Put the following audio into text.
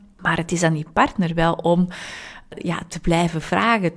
Maar het is aan die partner wel om ja, te blijven vragen, te